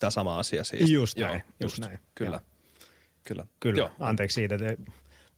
tämä sama asia siis? Just näin, Joo, just, just näin. Kyllä. Kyllä. Kyllä, Joo. anteeksi siitä, että